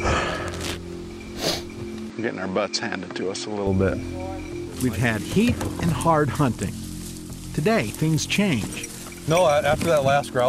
getting our butts handed to us a little bit. We've had heat and hard hunting. Today, things change. No, after that last grouse,